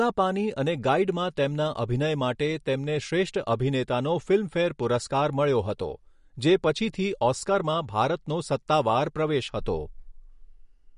પાની અને ગાઇડમાં તેમના અભિનય માટે તેમને શ્રેષ્ઠ અભિનેતાનો ફિલ્મફેર પુરસ્કાર મળ્યો હતો, જે પછીથી ઓસ્કારમાં ભારતનો સત્તાવાર પ્રવેશ હતો.